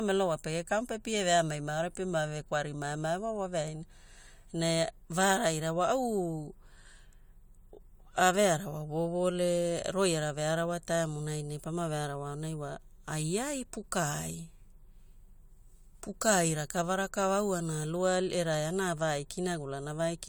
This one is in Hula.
melomelo wa pege kamu pe pie veamai maaura piema vekwari maemaewa waveaina. Ne vaaraira wa au ave arawa ovoovo ole, roiara vearawa taimunai ne pama vearawa aonai wa aiai, puka ai. Puka ai rakava rakava, au ana aluali era ana vaiki, inagulu ana vaiki